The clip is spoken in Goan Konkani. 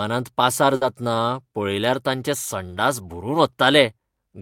विमानांत पासार जातना पळयल्यार तांचे संडास भरून ओत्ताले,